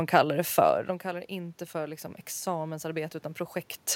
de kallar det för. De kallar det inte för liksom examensarbete, utan projekt.